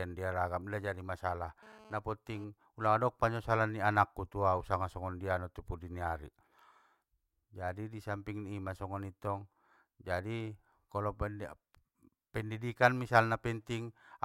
diaragam ngga jadi masalah, napotting ulang adong panyosalan ni anakku tu au sanga songondia tu pudini ari, jadi disampingni ima songoni tong, jadi kolo pen- pendidikan misalna penting,